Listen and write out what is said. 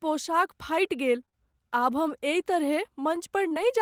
पोशाक फाटि गेल। आब हम एहि तरहेँ मञ्च पर नहि